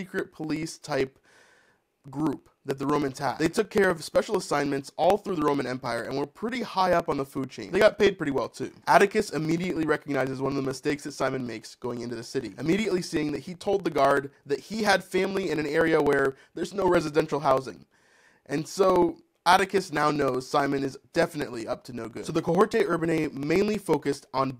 secret police type group that the Romans had. They took care of special assignments all through the Roman Empire and were pretty high up on the food chain. They got paid pretty well too. Atticus immediately recognizes one of the mistakes that Simon makes going into the city, immediately seeing that he told the guard that he had family in an area where there's no residential housing. And so Atticus now knows Simon is definitely up to no good. So the cohorte urbanae mainly focused on